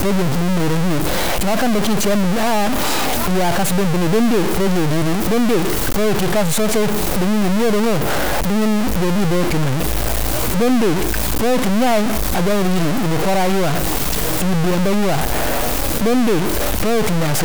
no morogi ya kandakin yi shewekin yi ya kasi bembi ne bembe toh jeni iri bembe toh yir tu yi kasi sosai digini yi morogo digin jor di yi boi yi pimai bembe toh yir tu jyai a gawuri yiri yi ba kwarayiwa yi buyabayiwa bembe toh yitu jyai